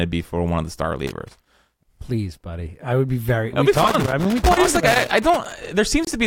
it'd be for one of the star relievers. Please, buddy, I would be very. That'd we be talked fun. about. I mean, we well, talked I just, about. Like, I, I don't. There seems to be